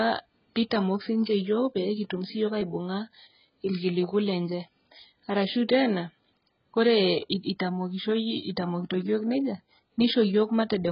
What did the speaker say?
pee eitamoki sii ninche iyiok pee aibung'a iilkiliku lenye. Arashu Teena ore eitamokishoi, eitamokito iyiok neija, neisho iyiok matedemtu